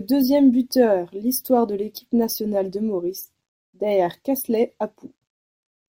deuxième buteur l'histoire de l'équipe nationale de Maurice, derrière Kersley Appou.